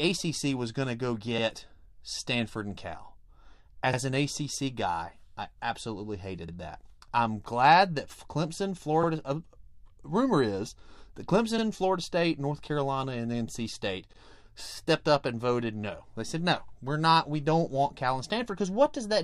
ACC was going to go get Stanford and Cal. As an ACC guy, I absolutely hated that. I'm glad that Clemson, Florida, uh, rumor is that Clemson, Florida State, North Carolina, and NC State stepped up and voted no. They said, no, we're not, we don't want Cal and Stanford because what does that